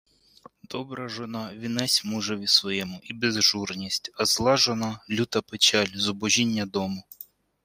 Добра жона – вінець мужеві своєму і безжурність, а зла жона – люта печаль, зубожіння дому.